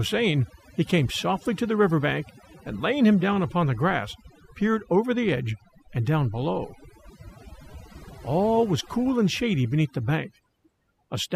saying, he came softly to the river bank, and laying him down upon the grass, peered over the edge and down below. All was cool and shady beneath the bank. A